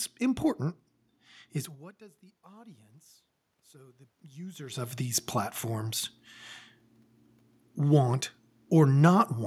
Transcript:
important, is what does the audience, so the users of these platforms, want or not